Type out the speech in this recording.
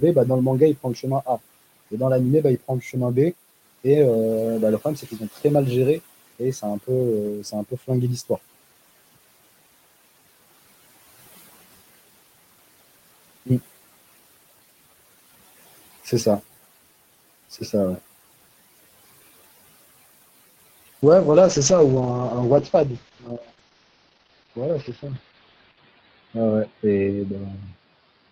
B. Bah, dans le manga, il prend le chemin A. Et dans l'animé, bah, il prend le chemin B. Et euh, bah, le problème, c'est qu'ils ont très mal géré et ça a un peu, euh, ça a un peu flingué l'histoire. Mm. C'est ça, c'est ça, ouais. Ouais, voilà, c'est ça, ou un, un Wattpad. Un- Voilà, c'est ça. Ouais, ouais. Et bah,